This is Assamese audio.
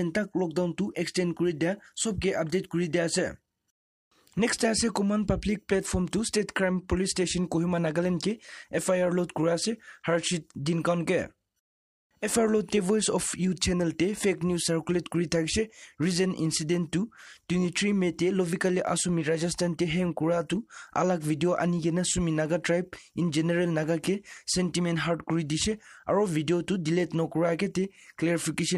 তাক লকডাউনটো এক্সটেণ্ড কৰি দিয়া চবকে আপডেট কৰি দিয়া আছে নেক্সট আছে কমন পাব্লিক প্লেটফৰ্মটো state crime police station Kohima নাগালেণ্ডকে এফ আই আৰ লোড কৰা আছে হাৰ্ডশ্বিট দিনকাউনকে এফাৰ load the voice of you চেনেলতে ফেক নিউজ চাৰ্কুলেট কৰি থাকিছে ৰিজেণ্ট ইঞ্চিডেণ্টটো টুৱেণ্টি থ্ৰী মে'তে লভিকালি আছুমি ৰাজস্থানতে হেং কৰাটো আলাক ভিডিঅ' আনি কিনে চুমি নাগা ট্ৰাইব ইন জেনেৰেল নাগাকে চেণ্টিমেণ্ট হাৰ্ড কৰি দিছে আৰু ভিডিঅ'টো ডিলেট নকৰাকৈ তে ক্লেৰিফিকেশ্যন